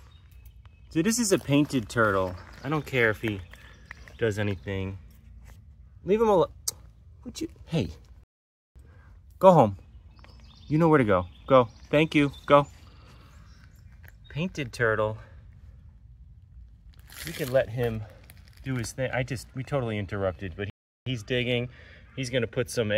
So this is a painted turtle. I don't care if he does anything. Leave him alone. Would you? Hey, go home. You know where to go. Go. Thank you. Go. Painted turtle. We could let him do his thing. I just, we totally interrupted, but he's digging. He's gonna put some